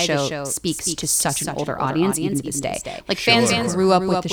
the show speaks to such an older audience, even to this day. Like sure. fans grew up